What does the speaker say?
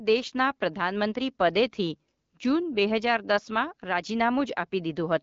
દેશના પ્રધાનમંત્રી પદેથી જૂન બે હજાર દસમાં રાજીનામું જ આપી દીધું